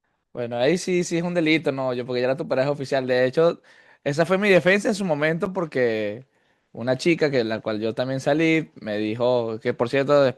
Bueno, ahí sí, sí es un delito, no, yo porque ya era tu pareja oficial. De hecho, esa fue mi defensa en su momento porque una chica que la cual yo también salí me dijo que por cierto después